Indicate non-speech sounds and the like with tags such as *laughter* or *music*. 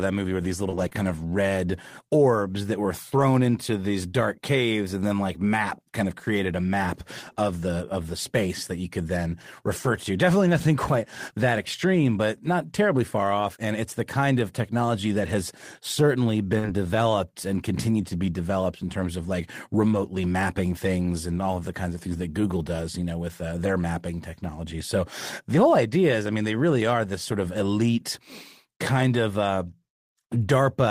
that movie were these little like kind of red orbs that were thrown into these dark caves, and then like map kind of created a map of the of the space that you could then refer to. Definitely nothing *laughs* quite that extreme, but not terribly far off. And it's the kind of technology that has certainly been developed and continued to be developed in terms of like remotely mapping things and all of the kinds of things that Google does, you know, with uh, their mapping technology. So the whole idea is, I mean, they really are this sort of elite kind of uh, DARPA